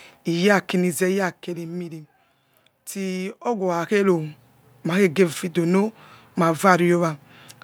iya kiui zekere mine till owokhakhevo makheghe fidono mavareowa